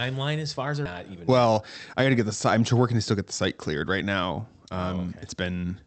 timeline as far as a not even? Well, I got to get the site. I'm working to still get the site cleared right now. Oh, um, oh, okay. It's been,